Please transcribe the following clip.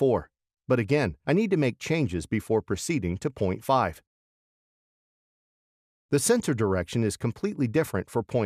4, but again, I need to make changes before proceeding to point 5. The sensor direction is completely different for point